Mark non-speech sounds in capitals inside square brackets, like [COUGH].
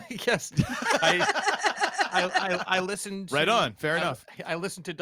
[LAUGHS] yes, I, I, I, I listened. To, right on. Fair I, enough. I listened to